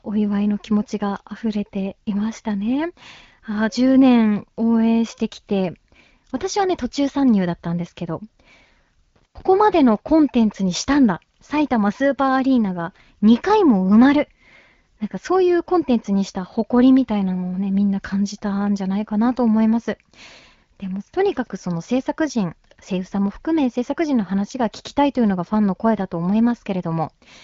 お祝いの気持ちが溢れていましたねあ10年応援してきて私はね途中参入だったんですけどこまでのコンテンツにしたんだ埼玉スーパーアリーナが2回も埋まるなんかそういうコンテンツにした誇りみたいなのをねみんな感じたんじゃないかなと思います。でもとにかくその制作人声優さんも含め制作人の話が聞きたいというのがファンの声だと思いますけれども、